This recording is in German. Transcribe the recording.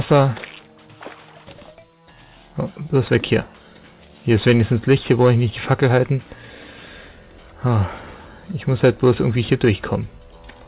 Wasser. Oh, das weg hier. Hier ist wenigstens Licht, hier brauche ich nicht die Fackel halten. Oh, ich muss halt bloß irgendwie hier durchkommen.